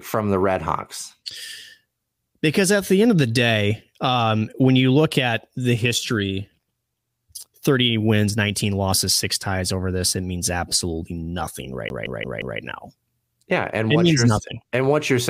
from the Redhawks? Because at the end of the day, um, when you look at the history 30 wins, 19 losses, six ties over this. It means absolutely nothing right now. Yeah, and it what means you're, nothing. And what you're